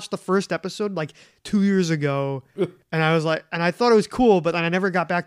the first episode like two years ago, and I was like, and I thought it was cool, but then I never got back